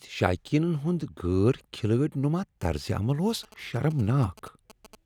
شایقینن ہند غیر کھلٲڑۍ نما طرز عمل اوس شرمناک۔